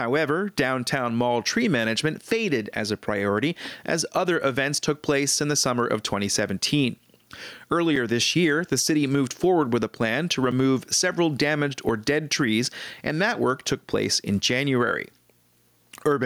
However, downtown mall tree management faded as a priority as other events took place in the summer of 2017. Earlier this year, the city moved forward with a plan to remove several damaged or dead trees, and that work took place in January. Urban